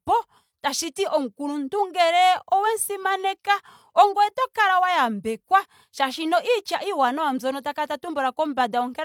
Tashiti ngele omukuluntu owemu simaneka ongoye to kala wa yambekwa molwaashoka iitya iiwanawa mbyono ta kala ta tumbula kombanda